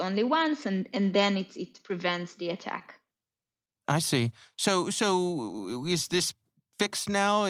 only once, and, and then it, it prevents the attack. I see. So so is this fixed now?